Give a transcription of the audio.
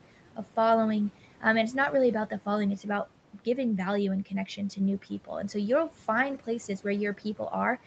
a following. Um, and it's not really about the following, it's about giving value and connection to new people. And so you'll find places where your people are,